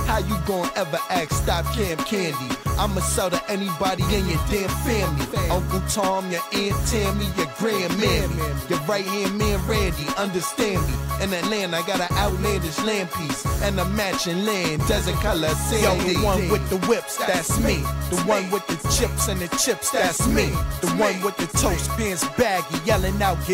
How you gon' ever act? Stop Cam Candy? I'ma sell to anybody in your damn family. Uncle Tom, your Aunt Tammy, your grandmammy, your right hand man Randy, understand me. In Atlanta, I got an outlandish land piece and a matching land, Desert color sandy. Yo, the one with the whips, that's me. The one with the chips and the chips, that's me. The one with the toast beans baggy, yelling out,